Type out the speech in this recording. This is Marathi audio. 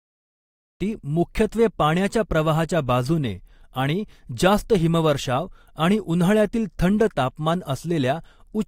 नैसर्गिक वनस्पती मुख्यत्वे पाण्याच्या प्रवाहाच्या बाजूने आणि जास्त हिमवर्षाव आणि उन्हाळ्यातील थंड तापमान असलेल्या